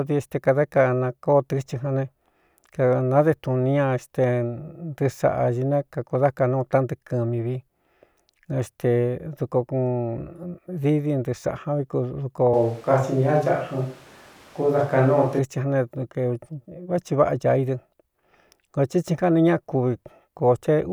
di este kādá kana koo tɨchɨ jan ne kanade tun ni ña éste ntɨɨ saꞌa ñi ne kakūdá kanúu tántɨɨ kɨn mi vi éste duko kun diídi ntɨɨ saꞌa jan viko duko kathi nī a ñāꞌa jan ku dá kaꞌnúu tɨthɨ jan ne vá thi váꞌa ñāā í dɨ kō tí tsi gane ñáꞌa kuvi kōo cha